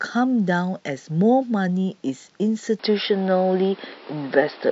come down as more money is institutionally invested